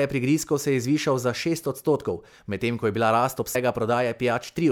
prigrizkov se je zvišal za šest odstotkov, medtem ko je bila rast obsega prodaje pijač